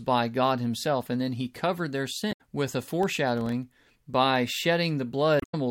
by God Himself, and then He covered their sin with a foreshadowing by shedding the blood animals